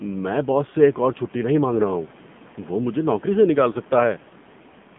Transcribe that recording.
میں باس سے ایک اور چھٹی نہیں مانگ رہا ہوں۔ وہ مجھے نوکری سے نکال سکتا ہے۔